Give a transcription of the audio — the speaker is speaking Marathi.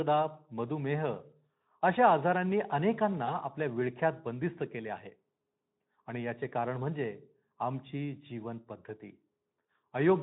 रक्तदाब मधुमेह अशा आजारांनी अनेकांना आपल्या विळख्यात बंदिस्त केले आहे आणि याचे कारण म्हणजे आमची जीवन पद्धती अयोग्य